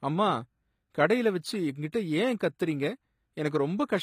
அம்மா! கடையில வச்சு என்கிட்ட ஏன் கத்துறீங்க, எனக்கு ரொம்ப